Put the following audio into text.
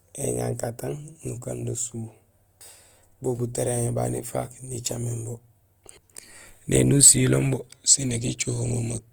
éñankatang nukando suu, bo butariya mé baan nifaak nicaméén bo, néni usiloom bo sin nak icoho memeek.